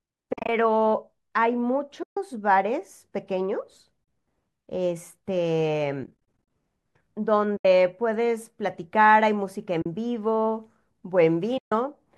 pero hay muchos bares pequeños, este, donde puedes platicar, hay música en vivo, buen vino.